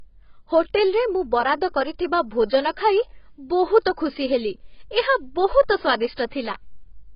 ହୋଟେଲରେ ମୁଁ ବରାଦ କରିଥିବା ଭୋଜନ ଖାଇ ବହୁତ ଖୁସି ହେଲି। ଏହା ବହୁତ ସ୍ୱାଦିଷ୍ଟ ଥିଲା।